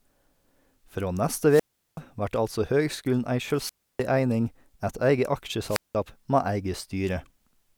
Frå neste vert altså høgskulen ei eining , eit eige aksjeselskap med eige styre.